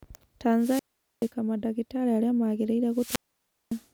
Tanzania mandagĩtarĩ arĩa magĩrĩire